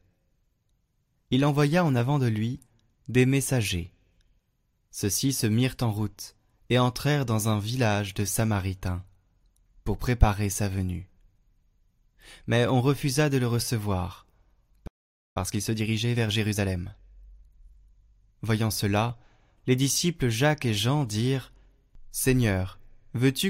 Il envoya en avant de lui des messagers. Ceux-ci se mirent en route et entrèrent dans un village de Samaritains pour préparer sa venue. Mais on refusa de le recevoir parce qu'il se dirigeait vers Jérusalem. Voyant cela, les disciples Jacques et Jean dirent Seigneur, veux-tu